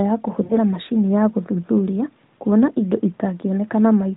ya kũhũthĩra macini ya gũthuthuria kuona indo itangĩoneka na maitho.